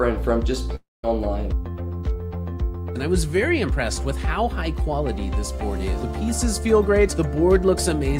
from just online. And I was very impressed with how high quality this board is. The pieces feel great, the board looks amazing.